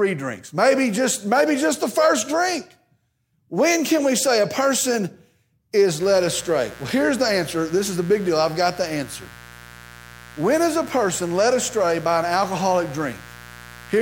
drinks, maybe just, maybe just the first drink? When can we say a person is led astray? Well, here's the answer. This is the big deal. I've got the answer. When is a person led astray by an alcoholic drink?